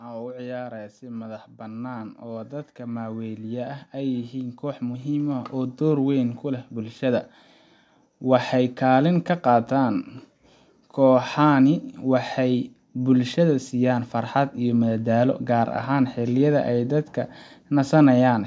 ah oo u ciyaara si madax bannaan oo dadka maaweliya ay yihiin koox muhiim ah oo door weyn ku leh bulshada. Waxay kaalin ka qaataan: Kooxahani waxay bulshada siiyaan farxad iyo madadaalo, gaar ahaan xilliyada ay dadka ka nasanayaan